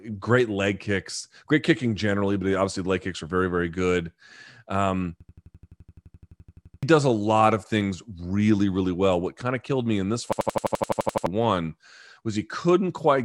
great leg kicks, great kicking generally, but obviously leg kicks are very, very good. Um, does a lot of things really, really well. What kind of killed me in this fight won, was he couldn't quite